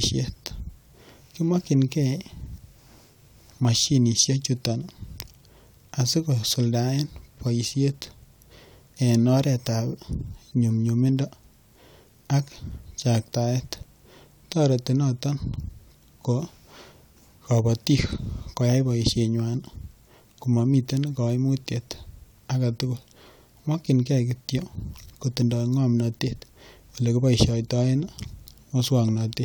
kimokchingee moshinishechutok asikisuldaen boishet en oretab nyumnyumindo ak chaktaet toreti noton kobotik koyai boishenywan komomiten koimutiet aketugul mokchingee kityok kotindo ngomnotet nekiboishoitoen muswoknotet.